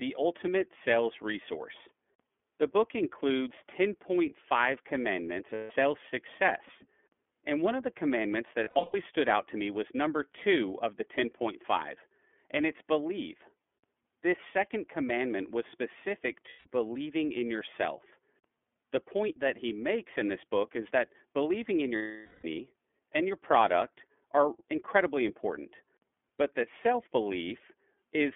The Ultimate Sales Resource. The book includes 10.5 commandments of sales success. And one of the commandments that always stood out to me was number two of the 10.5, and it's believe. This second commandment was specific believing in yourself the point that he makes in this book is that believing in your company and your product are incredibly important, but that self belief is